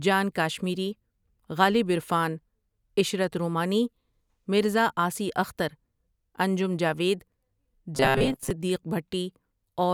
جان کاشمیری، غالب عرفان، عشرت رومانی، مرزا عاصی اختر، انجم جاوید، جاوید صدیق بھٹی اور